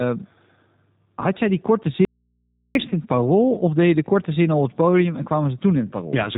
had jij die korte zinnen eerst in het parool... of deed je de korte zinnen op het podium en kwamen ze toen in het parool? Ja, ze